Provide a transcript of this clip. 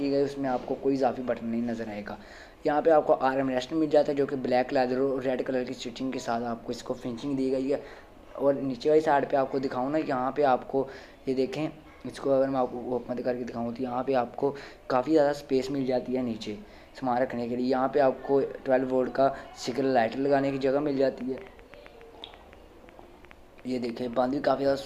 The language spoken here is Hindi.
की गई उसमें आपको कोई इजाफी बटन नहीं नज़र आएगा यहाँ पे आपको आर एम रेस्ट मिल जाता है जो कि ब्लैक लैदर और रेड कलर की स्टिचिंग के साथ आपको इसको फिनिशिंग दी गई है और नीचे वाली साइड पे आपको दिखाऊँ ना यहाँ पे आपको ये देखें इसको अगर मैं आपको ओपन करके दिखाऊँ तो यहाँ पर आपको काफ़ी ज़्यादा स्पेस मिल जाती है नीचे सामान रखने के लिए यहाँ पे आपको 12 वोल्ट का सिग्नल लाइटर लगाने की जगह मिल जाती है ये देखें बांध भी काफ़ी